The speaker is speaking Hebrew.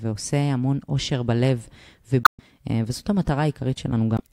ועושה המון אושר בלב, אה, וזאת המטרה העיקרית שלנו גם,